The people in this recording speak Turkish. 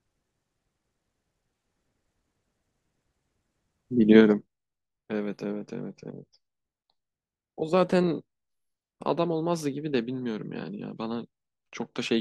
Biliyorum. Evet evet evet evet. O zaten adam olmazdı gibi de bilmiyorum yani ya. Bana çok da şey